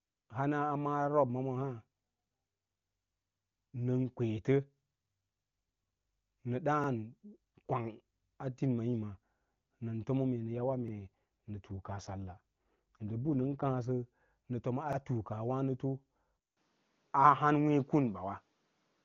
hana mara robma. Ma maa nən kweutə nə dǎǎn kwang a tinima’ma nən fomo nə yawa mee nətuuka salla ndə mbə nən kǎǎsə nəfomaa a tuuka wǎǎnəto a hanww- kun ɓawa.